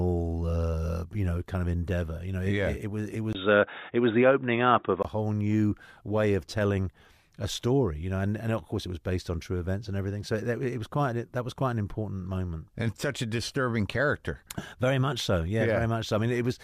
uh, you know kind of endeavor. You know, it, yeah. it, it was it was uh, it was the opening up of a whole new way of telling a story, you know, and, and of course it was based on true events and everything. So that, it was quite it, that was quite an important moment, and such a disturbing character. Very much so, yeah, yeah, very much so. I mean, it was